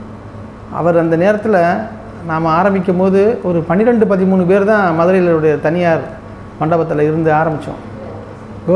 அவர் அந்த நேரத்தில் நாம் ஆரம்பிக்கும் போது ஒரு பன்னிரெண்டு பதிமூணு பேர் தான் மதுரையிலுடைய தனியார் மண்டபத்தில் இருந்து ஆரம்பித்தோம்